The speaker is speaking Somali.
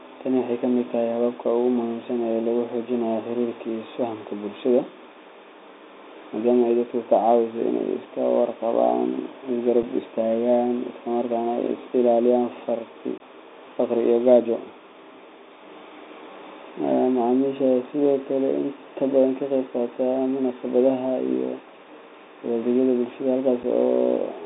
Tani waxay ka mid tahay hababka ugu muhiimsan ee lagu xoojinayo xiriirka iyo isfahamka bulshada, maadaama ay dadka ka caawiso in ay iska warqabaan, is garab istaagaan, isla markaana ay iska ilaaliyaan faqri iyo gaajo. Macamisha ayaa sidoo kale inta badan ka qeyb qaata munaasabadaha iyo dabaaldegyada bulshada, halkaas oo